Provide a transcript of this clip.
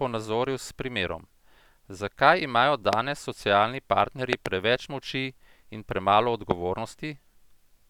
ponazoril s primerom: 'Zakaj imajo danes socialni partnerji preveč moči in premalo odgovornosti?